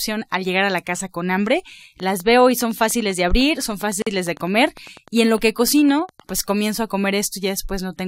opción al llegar a la casa con hambre. Las veo y son fáciles de abrir, son fáciles de comer, y en lo que cocino, pues comienzo a comer esto y ya después no tengo